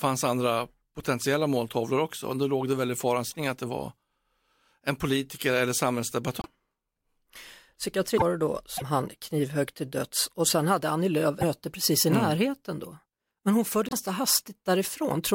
fanns andra potentiella måltavlor också. då låg det väl i farans riktning att det var en politiker eller samhällsdebattör. Psykiatrisamordnaren var det då som han knivhögg till döds och sen hade Annie Lööf möte precis i mm. närheten då. Men hon fördes ganska hastigt därifrån. Tror